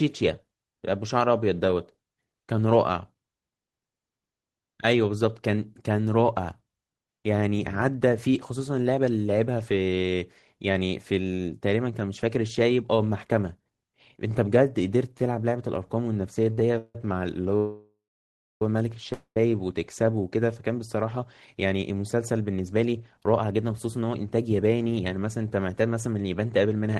تشيتشيا أبو شعر أبيض دوت كان رائع أيوه بالظبط كان كان رائع يعني عدى فيه خصوصا اللعبة اللي لعبها في يعني في ال... تقريبا كان مش فاكر الشايب أو المحكمة انت بجد قدرت تلعب لعبة الارقام والنفسية ديت مع اللي هو ملك الشايب وتكسبه وكده فكان بصراحة يعني المسلسل بالنسبة لي رائع جدا خصوصا ان هو انتاج ياباني يعني مثلا انت معتاد مثلا من اليابان تقابل منها